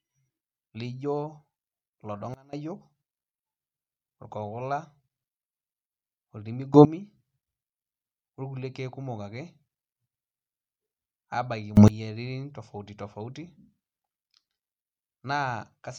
laijo loodo irng'anayio ikokula oltimigomi oorkulie kiek kumok ake aabaiki imoyiaritin tofauti tofauti naa